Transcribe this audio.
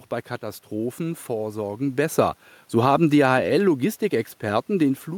bei Katastrophen Vorsorgen besser. So haben DHL-Logistikexperten den